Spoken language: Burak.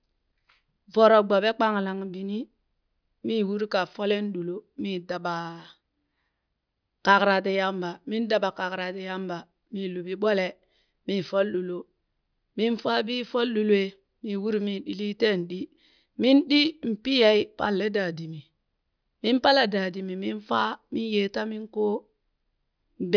voro gboɓe kpanlang bini mi urin ka folen ɗulo, mii daɓa kakara ti Yamba min daɓa kakra ti Yamba mii luɓi mole mii fol ɗulo, min faa bii fol dulwee, mii uri mii dili teen ɗi, min ɗi, iŋ pi yey palle daadimi, min pala daadimi min faa, min yee tamin koo,